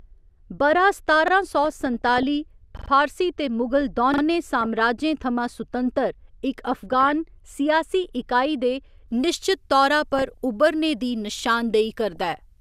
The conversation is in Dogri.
ब'रा सतारां सौ संताली फारसी ते मुगल दौनें सामराजें थमां सुतंतर इक अफगान सियासी इकाई दे निश्चत तौरा पर उब्भरने दी नशान देही करदा ऐ।